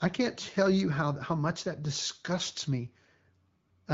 I can't tell you how how much that disgusts me.